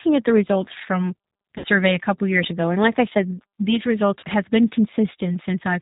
looking at the results from the survey a couple years ago, and like I said, these results have been consistent since I've